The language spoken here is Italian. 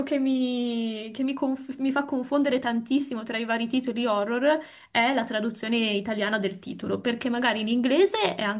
che mi, che mi conf- mi fa confondere tantissimo tra i vari titoli horror è la traduzione italiana del titolo, perché magari in inglese è anche